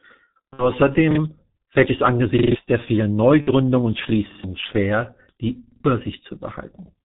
Außerdem fällt es angesichts der vielen Neugründungen und Schließungen schwer, die Übersicht zu behalten.